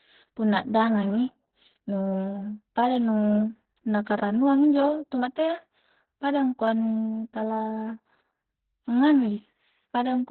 punna a'dangang i nu pada nu na karannuang injo tu matea pada angkua nu tala nganu ji pada angkua